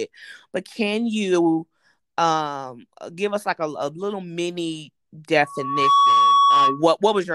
but can you um give us like a, a little mini definition on what what was your